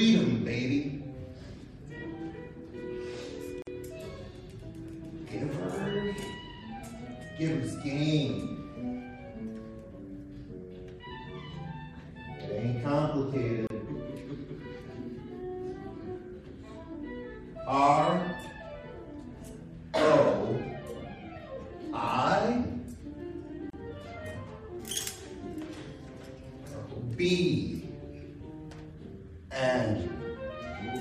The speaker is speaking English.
give us game. It ain't complicated. R O I B.